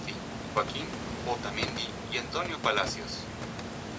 Joaquín Otamendi y Antonio Palacios.